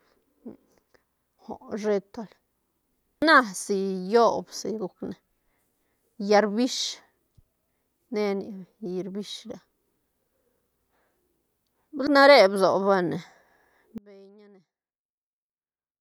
ah a sheta li nasi yob si gucne lla rbish ne nic lla rbish ga pues nare bso ba ne